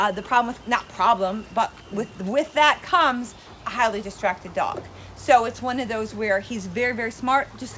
Uh, the problem with, not problem, but with, with that comes a highly distracted dog. So it's one of those where he's very, very smart. Just